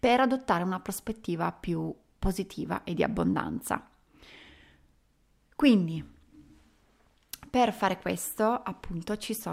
per adottare una prospettiva più positiva e di abbondanza. Quindi, per fare questo, appunto, ci